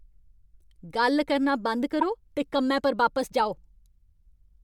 गल्ल करना बंद करो ते कम्मै पर बापस जाओ!